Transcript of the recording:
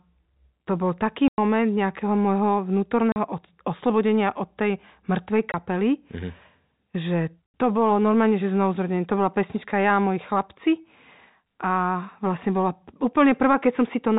to bol taký moment nejakého môjho vnútorného oslobodenia od tej mŕtvej kapely, mm-hmm. že to bolo normálne, že znovu zrodenie. To bola pesnička Ja a moji chlapci a vlastne bola úplne prvá, keď som si to